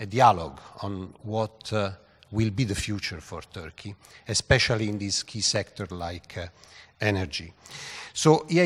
a dialogue on what uh, will be the future for Turkey, especially in this key sector like uh, energy. So,